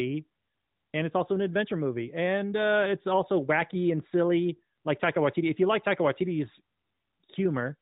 And it's also an adventure movie. And uh, it's also wacky and silly, like Taika Waititi. If you like Taika Waititi's humor,